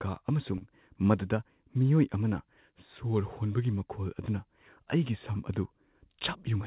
ꯀꯥ ꯑꯃꯁꯨꯡ ꯃꯗꯨꯗ ꯃꯤꯑꯣꯏ ꯑꯃꯅ ꯁꯣꯔ ꯍꯣꯟꯕꯒꯤ ꯃꯈꯣꯜ ꯑꯗꯨꯅ ꯑꯩꯒꯤ ꯁꯝ ꯑꯗꯨ ꯆꯞ